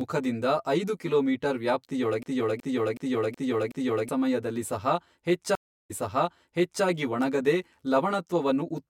ಮುಖದಿಂದ ಐದು ಕಿಲೋಮೀಟರ್ ವ್ಯಾಪ್ತಿಯೊಳಗೆ ಸಮಯದಲ್ಲಿ ಸಹ ಹೆಚ್ಚಾಗಿ ಒಣಗದೇ ಲವಣತ್ವವನ್ನು